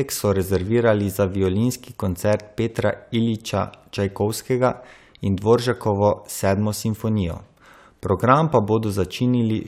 so rezervirali za violinski koncert Petra Iljiča Čajkovskega in Dvoržakovo Sedmo simfonijo, program pa bodo začinili